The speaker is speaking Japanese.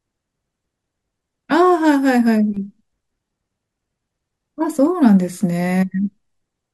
あ、はいはいはい。あ、そうなんですね。